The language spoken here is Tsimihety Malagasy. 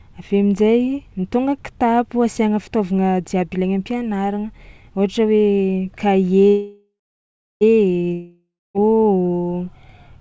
avy eo amin-jay mitogna kitapo asiàgna fitaovagna jiaby ilaigna am-pianaragna ôhatra hoe kahie, stylo,